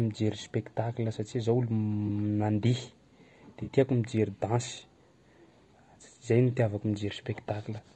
mijery spectacle satsia zao olo mandihy de tiako mijery dansy ts- zay ny itiavako mijery spectacle.